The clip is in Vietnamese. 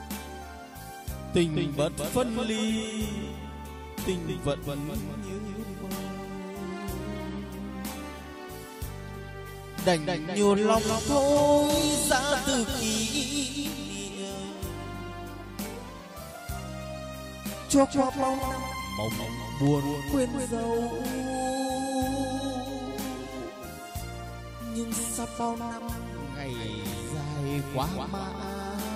tình vật phân ly tình vật vẫn như đành, đành nhiều lòng thôi ra từ kỷ niệm cho cho mong mong buồn quên dấu nhưng sao bao năm ngày dài quá mãi